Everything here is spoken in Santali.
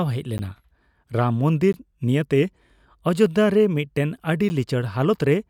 ᱦᱮᱪ ᱞᱮᱱᱟᱺ ᱨᱟᱢ ᱢᱚᱱᱫᱤᱨ ᱱᱤᱭᱟᱹᱛᱮ ᱚᱡᱚᱫᱷᱟ ᱨᱮ ᱢᱤᱛᱴᱮᱱ ᱟᱹᱰᱤ ᱞᱤᱪᱟᱹᱲ ᱦᱟᱞᱚᱛ ᱨᱮ